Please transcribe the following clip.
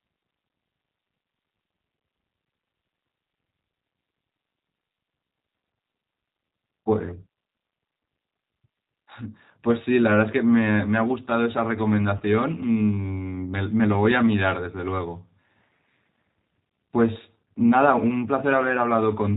Pues, pues sí, la verdad es que me, me ha gustado esa recomendación. mm, me, me lo voy a mirar, desde luego. Pues nada, un placer haber hablado